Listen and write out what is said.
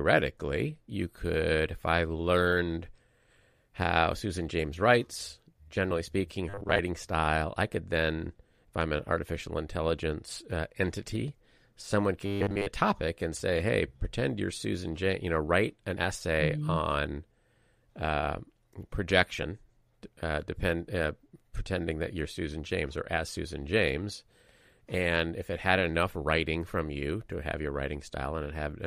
theoretically, you could, if I learned how Susan James writes, generally speaking, her writing style. I could then, if I'm an artificial intelligence uh, entity, someone could give me a topic and say, "Hey, pretend you're Susan James. You know, write an essay mm-hmm. on uh, projection, uh, depend uh, pretending that you're Susan James or as Susan James." And if it had enough writing from you to have your writing style, and it had